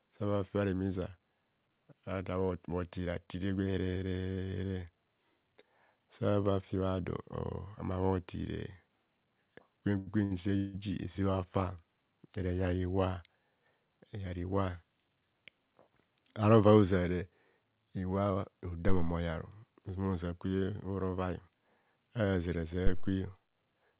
sava fi bha remiza saratabho bhotiratire gwere here here sava afi bhadon gwe amabho tire, kwen kwen se ji ese bha fa ere yar iwa eyar iwa ara ova ozare iwa odom ohumo a yar ozoma oza kwerere ora ovai aravbha zara zara kwe